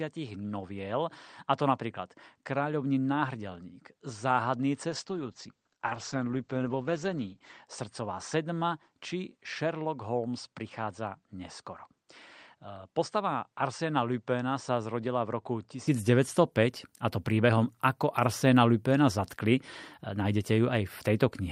noviel, a to napríklad Kráľovný náhrdelník, Záhadný cestujúci, Arsen Lupin vo vezení, Srdcová sedma či Sherlock Holmes prichádza neskoro. Postava Arséna Lupéna sa zrodila v roku 1905 a to príbehom Ako Arséna Lupéna zatkli. Nájdete ju aj v tejto knihe.